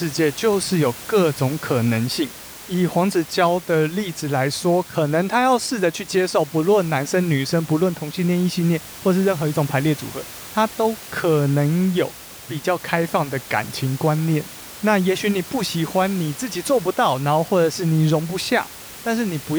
界就是有各种可能性。以黄子佼的例子来说，可能他要试着去接受，不论男生女生，不论同性恋异性恋，或是任何一种排列组合，他都可能有比较开放的感情观念。那也许你不喜欢，你自己做不到，然后或者是你容不下，但是你不